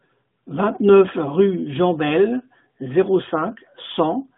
vingt-neuf rue Jean Bayle, zéro cinq, cent